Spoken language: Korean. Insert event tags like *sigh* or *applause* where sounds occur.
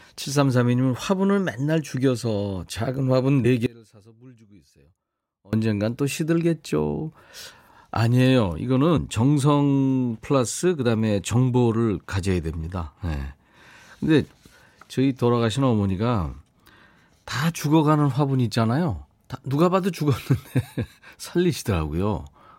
7332님은 화분을 맨날 죽여서 작은 화분 4개를 언젠간 또 시들겠죠. 아니에요. 이거는 정성 플러스 그다음에 정보를 가져야 됩니다. 네. 근데 저희 돌아가신 어머니가 다 죽어가는 화분 있잖아요. 다 누가 봐도 죽었는데 *laughs* 살리시더라고요.